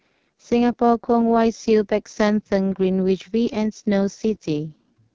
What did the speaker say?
Singapore Kwong Wai Siew Peck San Theng Greenwich V and Snow City